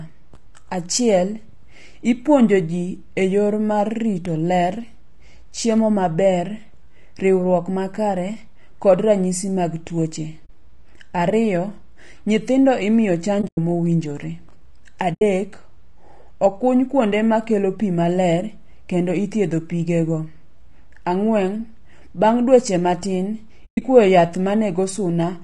Achiel, ipuonjo ji e yor mar rito ler, chiemo maber, riwruok makare kod ranyisi mag tuoche. Ariyo, nyithindo imiyo chanjo mowinjore. Adek, okuny kuonde makelo pi maler kendo ithiedho pigego. Ang'wen, bang' dweche matin, ikwo yath manego suna